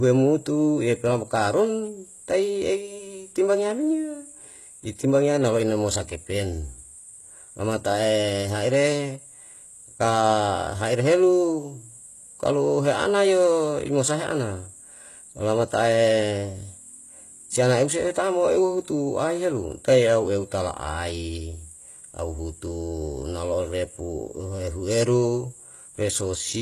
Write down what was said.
mutu epulawa umkarun tai ei timbang yan men yo, itimbang yana inama mo sakepen, omata'e haire ta haire helu kalu he ana yo imo sahe ana, lamatae se ana eu se'e tam euhuwo hutu aihelu, tayau eu tala ai, auhutu nalo'onepu ohueru hes